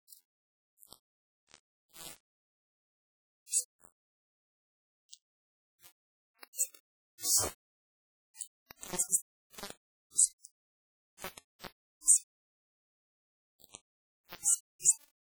ena ben ma ke mo lakap ke mo mer ena ma em osem nir ena natime anga i munge ko mo lakap steret lakap tansi steret ena na em osem pa toro nobung asi nama pu payoro nobung asi na steret